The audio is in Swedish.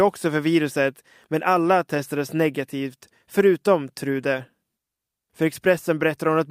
också för viruset, men alla testades negativt, förutom Trude. För Expressen berättar hon att